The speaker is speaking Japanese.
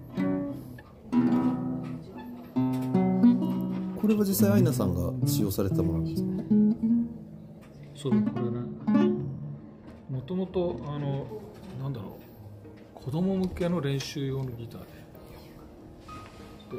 これは実際アイナさんが使用されてたものなんですかそうこれねもともとあのなんだろう子供向けの練習用のギターで